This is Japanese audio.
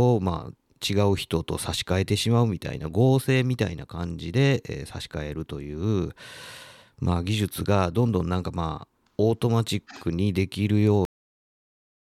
を、まあ、違う人と差し替えてしまうみたいな合成みたいな感じで、えー、差し替えるという、まあ、技術がどんどんなんかまあオートマチックにできるよと